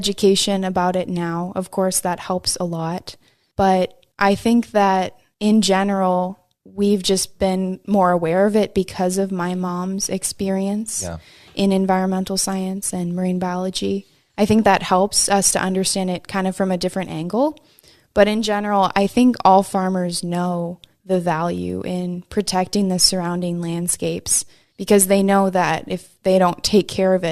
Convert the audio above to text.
education about it now. Of course, that helps a lot. But I think that in general, we've just been more aware of it because of my mom's experience yeah. in environmental science and marine biology. I think that helps us to understand it kind of from a different angle. But in general, I think all farmers know the value in protecting the surrounding landscapes because they know that if they don't take care of